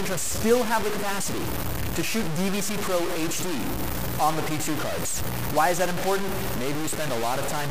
Intra still have the capacity to shoot DVC Pro HD on the P2 cards. Why is that important? Maybe you spend a lot of time